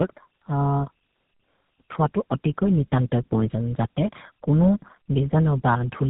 थुअतु ओतिकोइ नितन्त पोइसोन्, जते कुनु बिजनो ब धुलि